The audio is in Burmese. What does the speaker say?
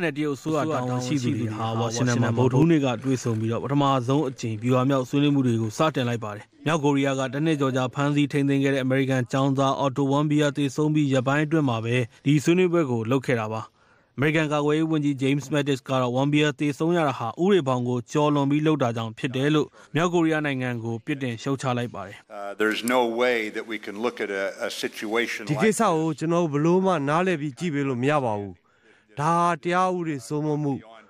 နဲ့တရုတ်အစိုးရတာဝန်ရှိသူတွေဟာဝါရှင်တန်မှာဗုဒ္ဓဟူးနေ့ကတွေ့ဆုံပြီးတော့ပထမဆုံးအကြိမ်ပြည်ဝမြောက်ဆွေးနွေးမှုတွေကိုစတင်လိုက်ပါတယ်။မြောက်ကိုရီးယားကတနှစ်ကျော်ကြာဖမ်းဆီးထိန်းသိမ်းခဲ့တဲ့အမေရိကန်ចောင်းသားအော်တိုဝမ်ဘီယာတေဆုံးပြီးရပိုင်းအတွင်းမှာပဲဒီဆွေးနွေးပွဲကိုလုပ်ခဲ့တာပါ။အမေရိကန်ကာကွယ်ရေးဝန်ကြီး James Mattis ကတော့ဝမ်ဘီယာသေဆုံးရတာဟာဥပဒေဘောင်ကိုကျော်လွန်ပြီးလုပ်တာကြောင့်ဖြစ်တယ်လို့မြောက်ကိုရီးယားနိုင်ငံကိုပြစ်တင်ရှုတ်ချလိုက်ပါတယ်။ဒီကိစ္စကိုကျွန်တော်ဘလို့မှနားလည်ပြီးကြည့်ပေးလို့မရပါဘူး။ဒါဟာတရားဥပဒေစိုးမိုးမှု